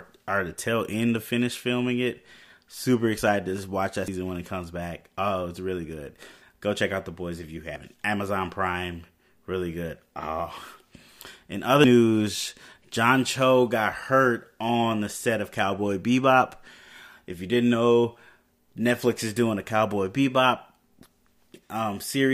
are the tail end to finish filming it. Super excited to just watch that season when it comes back. Oh, it's really good. Go check out the boys if you haven't. Amazon Prime, really good. Oh, in other news, John Cho got hurt on the set of Cowboy Bebop. If you didn't know, Netflix is doing a Cowboy Bebop um, series,